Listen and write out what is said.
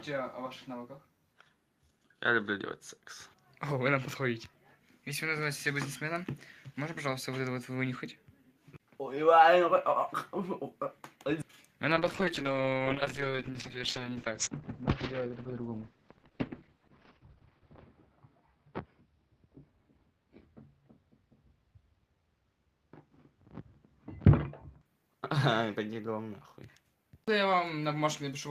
о, ваших навыках. Я люблю делать секс. О, вы нам подходите. Если вы называете себя бизнесменом, можно, пожалуйста, вот это вот вынюхать? Вы нам подходите, но нас делают не совершенно не так. Нас делают это по-другому. Ага, поди дом нахуй я вам на бумажке напишу